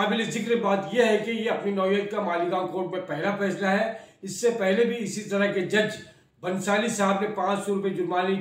काबिल जिक्र बात यह है कि यह अपनी नौीयत का मालीगांव कोर्ट में पहला फैसला है इससे पहले भी इसी तरह के जज बंसाली साहब ने पाँच सौ रुपये जुर्माने